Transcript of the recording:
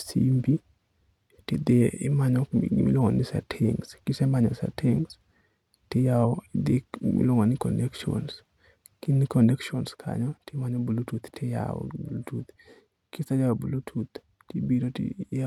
simbi ti idhie, imanyo kuma iluongo ni settings. Kisemanyo settings, tiyao idhi e gima iluongo ni connections. Ka in e connections kanyo, timanyo bluetooth tiyao .Kiseyaio bluetooth, to ibiro tiyao